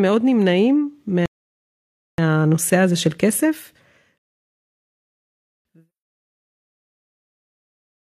מאוד נמנעים מהנושא הזה של כסף. ומתרחקים ממנו. אה,